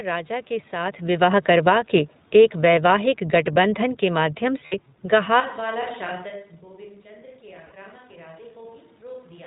राजा के साथ विवाह करवा के एक वैवाहिक गठबंधन के माध्यम से गहादवाला शासक गोविंदचंद्र के आक्रामक इरादे को भी रोक दिया।